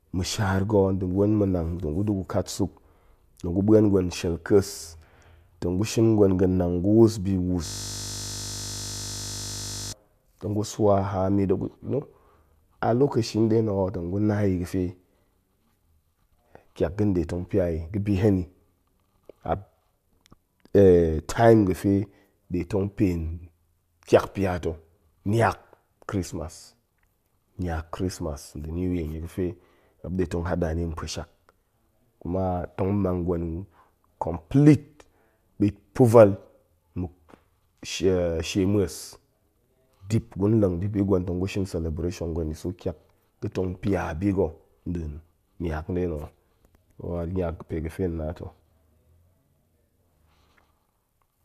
ma̱shaar go nda̱ gwen ma̱nang tong gu da̱ gu kat suk, tong gu ma̱en gwen shel ƙes, tongu, shin gwen ga̱nang, gu wus bi wus, tong gu swa haam i tong gu a lokashi nɗe na̱ ho tong gu na i ga̱fe kiak ga̱n nɗe tong pia i, ga̱bi hen i a time ga̱fe ɗe tong pen ƙiak pia ta̱, niak krismas niak krismas nda̱ new year nie ga̱fe muop nde tong hada ni nposhak, kuma tong mang gwen complete ɓit pa̱vel muk shia shie ma̱es, dip gun leng ni bi gwen tong gu shin celebration gwen i so ƙiak ga̱ tong pia biga̱ nɗin niak nɗe na̱ ho, o a niak pe ga̱fe hen na to